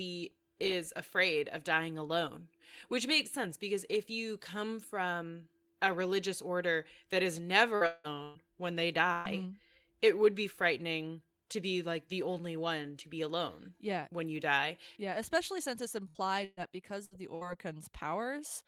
really is afraid of dying alone, which makes sense because if you come from a religious order that is never alone when they die, mm-hmm. it would be frightening to be like the only one to be alone yeah when you die yeah especially since it's implied that because of the orican's powers